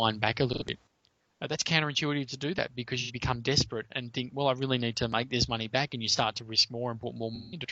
wind back a little bit. Uh, that's counterintuitive to do that because become desperate and think, well, I really need to make this money back, and you start to risk more and put more into